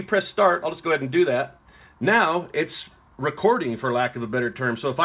press start, I'll just go ahead and do that. Now it's recording, for lack of a better term. So if